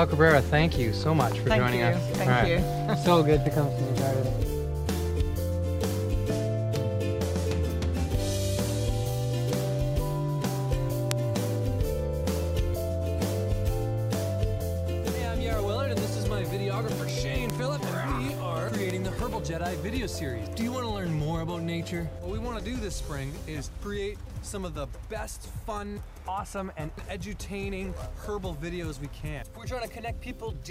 Cabrera, thank you so much for thank joining you. us. Thank right. you. so good to come to the garden. Hey, I'm Yarrow Willard, and this is my videographer Shane and we are creating the Herbal Jedi video series. Do you want to learn more? nature. What we want to do this spring is create some of the best fun, awesome, and edutaining herbal videos we can. We're trying to connect people